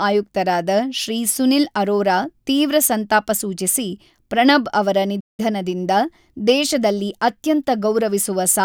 ಆಯುಕ್ತರಾದ ಶ್ರೀ ಸುನಿಲ್ ಅರೋರ ತೀವ್ರ ಸಂತಾಪ ಸೂಚಿಸಿ ಪ್ರಣಬ್ ಅವರ ನಿಧನದಿಂದ ದೇಶದಲ್ಲಿ ಅತ್ಯಂತ ಗೌರವಿಸುವ